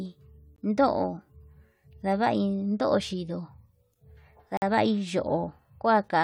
ndo'o ndavai ndo xhindo'o, ndavai yo'o kua ka'a